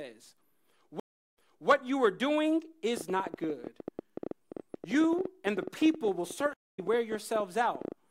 says. What you are doing is not good. You and the people will certainly wear yourselves out.